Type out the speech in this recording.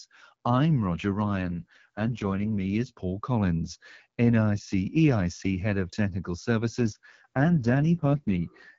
I'm Roger Ryan, and joining me is Paul Collins, NIC EIC Head of Technical Services, and Danny Putney,